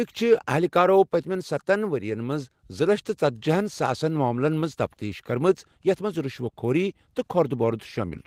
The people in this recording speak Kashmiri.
چھِ اَہلکارو پٔتۍمٮ۪ن سَتن ؤرۍین منز زٕ لچھ تہٕ ژتجیٖہَن ساسن معاملن ہِنٛز تفتیٖش کٔرمٕژ یَتھ منٛز رُشوت خوری تہٕ كھۄردٕ بۄرد شٲمِل